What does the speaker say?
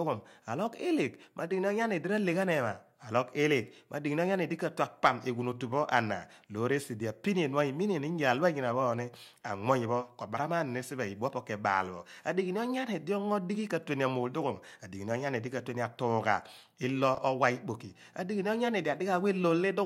dughoom, aloogh eeleegh ema dughuum? Aloogh eeleegh mughumo adi ghi onyani di ka tue apam eghuun otu pho a na dughum? Loor esi di apinien pho imimeen iyaal pho anyina phooni anmuny pho ka baram maanini siphe idue pho adiphe ke baal bo adighi ni onyani di ongo dighi ka tue amuul dughum? Adighi ni onyani di ka tue atuugha ilo owa ikpoki dughum? Adighaagh pho elool li